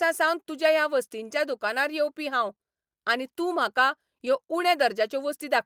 वर्सांसावन तुज्या ह्या वस्तींच्या दुकानार येवपी हांव, आनी तूं म्हाका ह्यो उण्या दर्जाच्यो वस्ती